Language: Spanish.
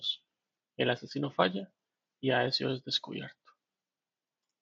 hunos, el asesino falla y Aecio es descubierto.